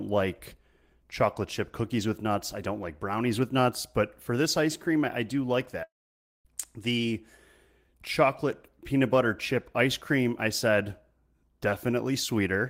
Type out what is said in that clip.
like chocolate chip cookies with nuts. I don't like brownies with nuts. But for this ice cream, I do like that. The chocolate peanut butter chip ice cream, I said, definitely sweeter.